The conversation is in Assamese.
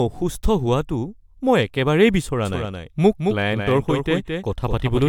অসুস্থ হোৱাটো মই একেবাৰেই বিচৰা নাই। মোক ক্লায়েণ্টৰ সৈতে কথা পাতিবলৈ